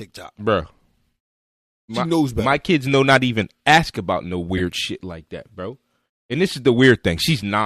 TikTok, bro. She my, knows better. My kids know not even ask about no weird shit like that, bro. And this is the weird thing. She's nine.